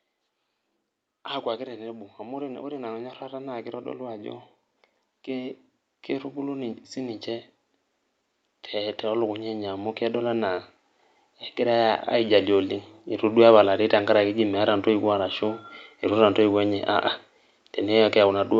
Aku ake tenebo, amu ore ina nyorrata na kitodolu ajo ke kitubulu sininche tolukuny enye amu kedol anaa kegirai aijalie oleng. Itu duo epalari ji tenkaraki meeta ntoiwuo ashu etuata ntoiwuo enye, ah~ah. Tenekiyau inaduata